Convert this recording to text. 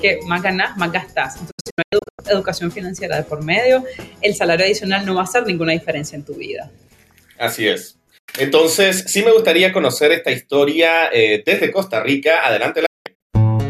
que más ganas, más gastas. Entonces, si no hay educación financiera de por medio, el salario adicional no va a hacer ninguna diferencia en tu vida. Así es. Entonces, sí me gustaría conocer esta historia eh, desde Costa Rica. Adelante, Laine.